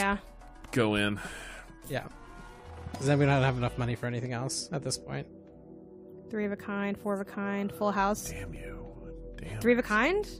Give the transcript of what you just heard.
yeah. go in. Yeah. we do not have enough money for anything else at this point? Three of a kind, four of a kind, full house. Damn you. Damn. Three of a kind